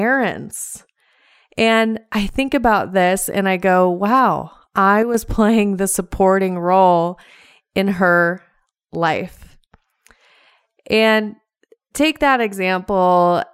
errands. And I think about this and I go, wow, I was playing the supporting role in her life. And take that example,